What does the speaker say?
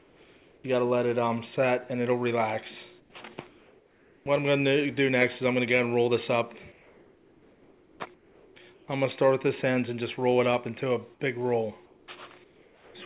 you gotta let it um, set and it'll relax. What I'm gonna do next is I'm gonna go and roll this up. I'm gonna start with this ends and just roll it up into a big roll. So